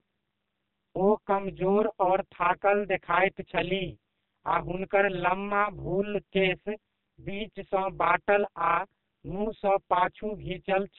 ओ कमजोर और थाकल देखाइत छलीह आ हुनकर लम्बा भुल्ल केस, बीचसँ बाँटल आ मुँह सँ पाछू घिचल